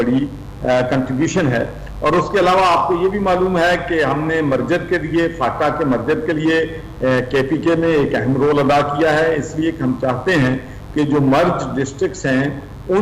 बड़ी कंट्रीब्यूशन है और उसके अलावा आपको ये भी मालूम है कि हमने मर्जर के लिए फाटा के मर्जर के लिए के पी के में एक अहम रोल अदा किया है इसलिए हम चाहते हैं कि जो मर्ज डिस्ट्रिक्ट हैं